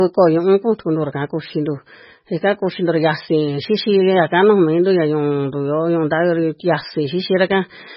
ko'o ñuu kuju tukuntura'ka kuxintu, ika kuxintu ra yiasin xixi yaka nuju mintu ya ñ'untu yoo ñu'un tavi yoo ra, xiasi xixira'ka